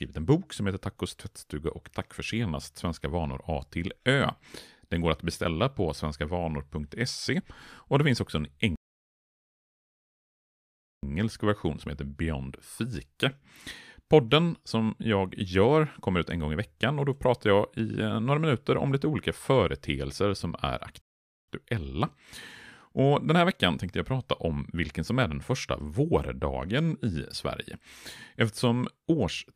skrivit en bok som heter Tacos tvättstuga och Tack för senast, Svenska vanor A till Ö. Den går att beställa på svenskavanor.se och det finns också en engelsk version som heter Beyond Fika. Podden som jag gör kommer ut en gång i veckan och då pratar jag i eh, några minuter om lite olika företeelser som är aktuella. Och den här veckan tänkte jag prata om vilken som är den första vårdagen i Sverige. Eftersom